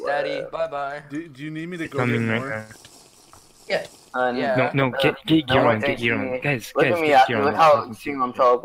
Daddy. Bye bye. Do, do you need me to go Coming get right more? Now. Yeah. Um, yeah. No, no, get, um, get gear on, get gear on. Guys, look guys, at me, get gear on. Look how soon I'm